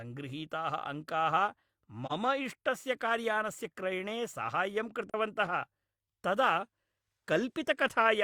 सङ्गृहीताः अङ्काः मम इष्टस्य कार्यानस्य क्रयणे साहाय्यं कृतवन्तः तदा कल्पितकथायाः